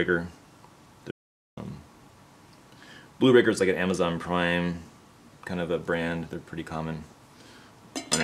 Rigger. They're um, Blue Rigger is like an Amazon Prime kind of a brand. They're pretty common on